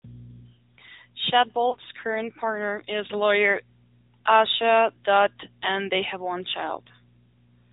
Shadbolt's current partner is lawyer Asha Dutt and they have one child.